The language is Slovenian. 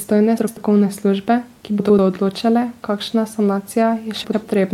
pristojne strokovne službe, ki bodo odločale, kakšna sanacija je še potrebna.